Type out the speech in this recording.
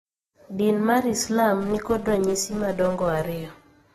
Din mar Islam nikod ranyisi madongo ariyo.